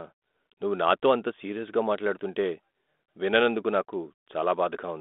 నువ్వు నాతో అంత సీరియస్గా మాట్లాడుతుంటే విననందుకు నాకు చాలా బాధగా ఉంది.